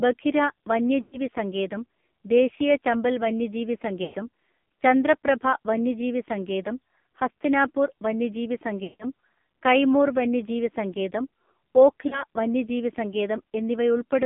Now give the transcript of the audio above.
ബഖിര വന്യജീവി സങ്കേതം, ദേശീയ ചമ്പൽ വന്യജീവി സങ്കേതം, ചന്ദ്രപ്രഭ വന്യജീവി സങ്കേതം, ഹസ്തിനാപൂർ വന്യജീവി സങ്കേതം, കൈമൂർ വന്യജീവി സങ്കേതം, ഓഖ്ല വന്യജീവി സങ്കേതം എന്നിവയുൾപ്പെടുന്നതാണ്